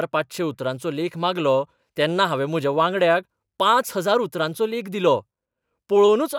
पांचशे उतरांचो लेख मागलो तेन्ना हांवें म्हज्या वांगड्याक पांच हजार उतरांचो लेख दिलो. पळोवनच